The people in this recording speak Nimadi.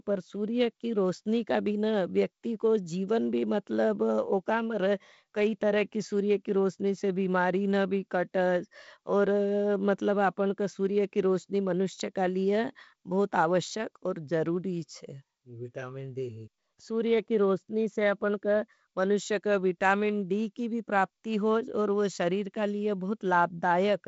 पर सूर्या की रोशनी के बिना व्यक्ति को जीवन भी मतलब ओखा ना रह। कई तरह की सूर्या की रोशनी से बीमारी ना भी कताज। और मतलब अपन का सूर्या की रोशनी मनुष्य के लिए बहुत आवश्यक और जरूरी चे। सूर्या की रोशनी से अपन का मनुष्य के विटामिन डी की भी प्राप्ति होज। और आह शरीर के लिए बहुत लाभद्यक